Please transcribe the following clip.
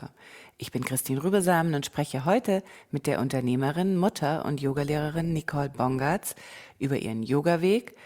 Ich bin Christine Rübesamen und spreche heute mit der Unternehmerin, Mutter und Yogalehrerin Nicole Bongartz über ihren Yoga-Weg,